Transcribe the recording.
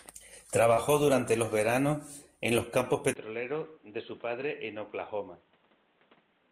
Trabajó durante los veranos en los campos petroleros de su padre en Oklahoma.